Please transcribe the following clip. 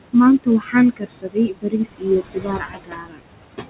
Maanta waxaan karsaday bariis iyo khudaar cagaaran.